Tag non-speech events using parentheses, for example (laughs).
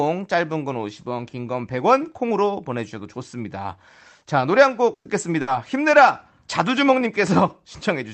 짧은 건 50원 긴 건 100원 콩으로 보내주셔도 좋습니다 자 노래 한 곡 듣겠습니다 힘내라 자두주먹님께서 (laughs) 신청해주신